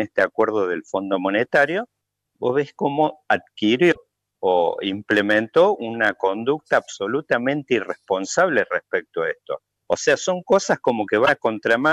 este acuerdo del Fondo Monetario, vos ves cómo adquirió o implementó una conducta absolutamente irresponsable respecto a esto. O sea, son cosas como que van a contramano,